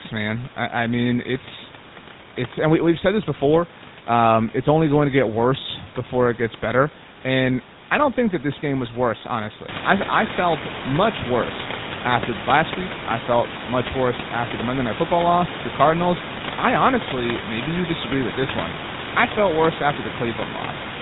man. I, I mean, it's it's and we, we've said this before. Um, it's only going to get worse before it gets better. And I don't think that this game was worse, honestly. I, I felt much worse after last week. I felt much worse after the Monday Night Football loss to the Cardinals. I honestly, maybe you disagree with this one. I felt worse after the Cleveland loss.